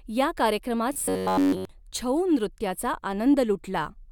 या कार्यक्रमात सर्वांनी छऊ नृत्याचा आनंद लुटला.